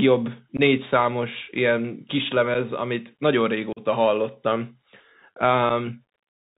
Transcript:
legjobb négy számos ilyen kislemez, amit nagyon régóta hallottam. Um,